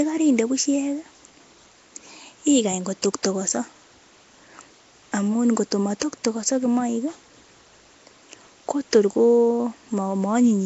yekerinde bushek igany kotoktokoso amun ingot komotoktokoso imoik ii kotor ko moonyinyekitu